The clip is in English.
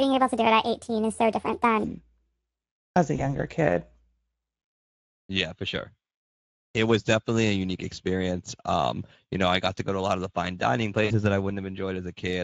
being able to do it at 18 is so different than as a younger kid. Yeah, for sure. It was definitely a unique experience. Um, you know, I got to go to a lot of the fine dining places that I wouldn't have enjoyed as a kid.